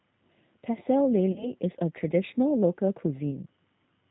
Pecel Lele is a Traditional Local Cuisine